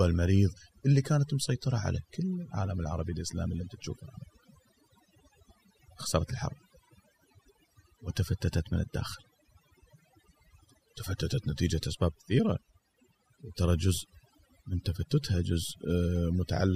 المريض اللي كانت مسيطرة على كل العالم العربي الإسلامي اللي أنت تشوفه هذا خسرت الحرب وتفتتت من الداخل تفتتت نتيجة أسباب كثيرة وترى جزء من تفتتها جزء آه، متعلق